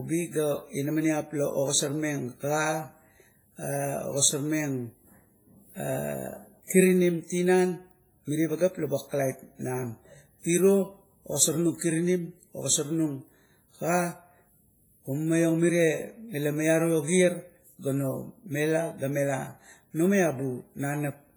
oubi ga inamaniap la ogosormeng ka, ogosormeng a kirinim, tinan miri pageap la buat kalait nam. Tiro ogsornung kirinim sapnung ba mumaiong mere la meke la maiario kear, ba mela ga no maiabo na nap